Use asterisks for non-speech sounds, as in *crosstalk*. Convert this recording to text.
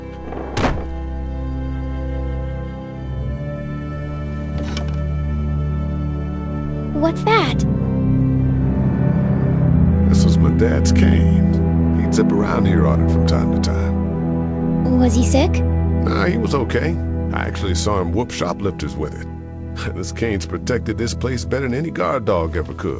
What's that? This was my dad's cane. He'd zip around here on it from time to time. Was he sick? Nah, he was okay. I actually saw him whoop shoplifters with it. *laughs* this cane's protected this place better than any guard dog ever could.